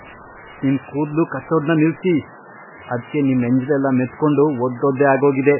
ನಿಮ್ ಕೂದ್ಲು ಕಚ್ಚೋದ್ನ ನಿಲ್ಸಿ. ಅದ್ಕೆ ನಿಮ್ ಎಂಜ್ಲೆಲ್ಲ ಮೆತ್ಕೊಂಡು ಒದ್ದೊದ್ದೆ ಆಗೋಗಿದೆ,